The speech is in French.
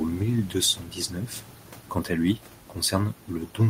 mille deux cent dix-neuf, quant à lui, concerne le don